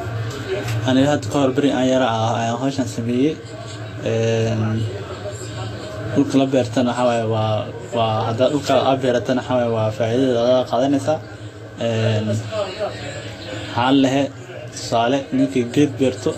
ani hada kahore wagi an yara ayan hoshan sameye ee dulka lanertana waxaa waye hada dul beratana waxaa ladehe tusale nin geed beerto